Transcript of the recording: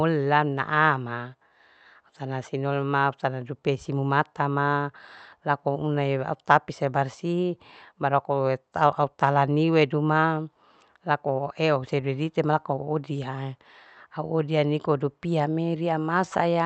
sinolela amina aya au una sinole ma au tana dupia isimu mata lako au una au tapi sea barsih baru au talaniweduma laku au eu huse udedite laku au odia au au odia niko dupia meria masaya